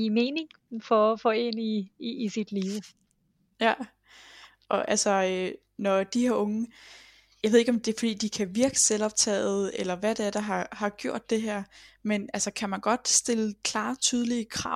giver mening for, for en i, i, i sit liv. Ja, og altså, øh, når de her unge, jeg ved ikke om det er fordi, de kan virke selvoptaget, eller hvad det er, der har, har gjort det her, men altså, kan man godt stille klare, tydelige krav?